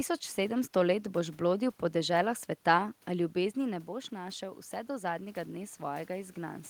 Tisoč sedemsto let boš blodil po deželah sveta, a ljubezni ne boš našel vse do zadnjega dne svojega izgnanstva.